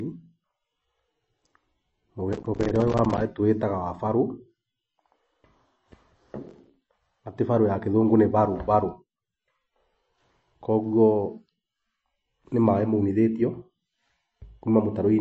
mũhere ũyũ wa maĩ tũwĩtaga wa barũ, na ti barũ ya kĩnungu nĩ barũ, barũ. Koguo nĩ maĩ maunithĩtio kuma mũtaroini,